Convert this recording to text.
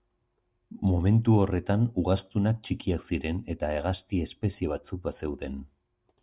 Momentu horretan ugaztunak txikiak ziren eta hegazti espezie batzuk bazeuden.